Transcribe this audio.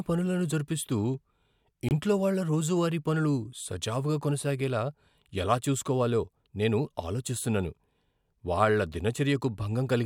పనులను జరుపిస్తూ, ఇంట్లో వాళ్ళ రోజువారీ పనులు సజావుగా కొనసాగేలా ఎలా చూసుకోవాలో నేను ఆలోచిస్తున్నాను. వాళ్ళ దినచర్యకు భంగం